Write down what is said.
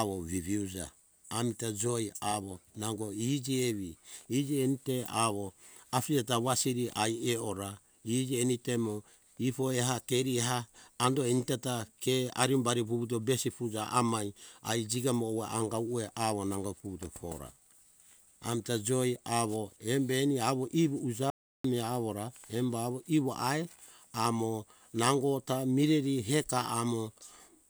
awo viviuza amta joi awo nango iji evi iji enite awo afije ta wasiri ai eora iji enite mo ifoi ateri eha ando iteta ke arimbari vuvuto besi fuja amai ai jigamowa anga uwe awo nango puvuto fora amta joi awo embeni awo ivu uja ami awora embo awo iwo ai amo nangota mireri heta amo